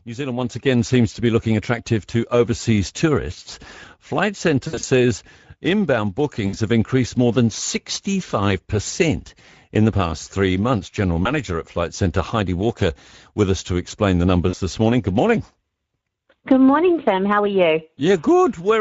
New Zealand once again seems to be looking attractive to overseas tourists. Flight Centre says inbound bookings have increased more than 65% in the past three months. General Manager at Flight Centre Heidi Walker with us to explain the numbers this morning. Good morning. Good morning, Tim. How are you? Yeah, good. Where